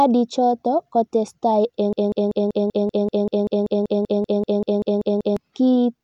Miradiichoto kotesetai eng